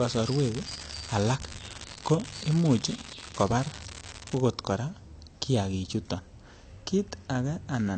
kosorwek alak ko imuch kobar okot koraa kiagik chuton. Kit age anan